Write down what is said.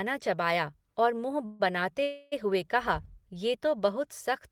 चबाया और मुँह बनाते हुए कहा, "ये तो बहुत सख़्त